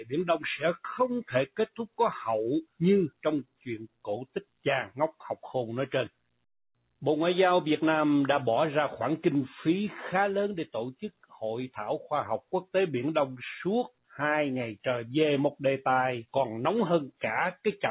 Biển Đông sẽ không thể kết thúc có hậu như trong chuyện cổ tích cha ngốc học khôn nói trên. Bộ Ngoại giao Việt Nam đã bỏ ra khoản kinh phí khá lớn để tổ chức hội thảo khoa học quốc tế Biển Đông suốt hai ngày trời về một đề tài còn nóng hơn cả cái chảo